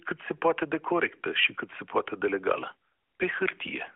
cât se poate de corectă și cât se poate de legală. Pe hârtie.